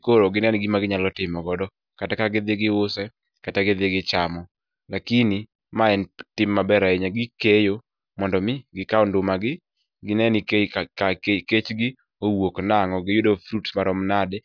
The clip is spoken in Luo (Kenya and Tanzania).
koro ginen gima ginyalo timo godo. Kata kaa gidhi giuse, kata gidhi gichamo. lakini, ma en tim maber ahinya gikeyo, mondo mi gikaw nduma gi, gineni kechgi owuok nang'o, giyudo fruits marom nade,